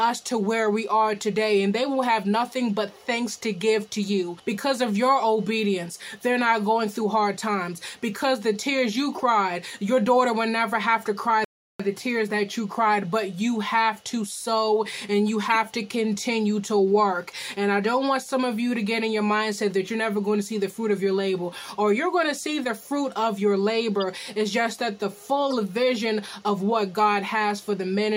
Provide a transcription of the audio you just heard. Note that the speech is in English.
us to where we are today, and they will have nothing but thanks to give to you. Because of your obedience, they're not going through hard times. Because the tears you cried, your daughter will never have to cry the tears that you cried, but you have to sow and you have to continue to work. And I don't want some of you to get in your mindset that you're never going to see the fruit of your labor or you're going to see the fruit of your labor. It's just that the full vision of what God has for for the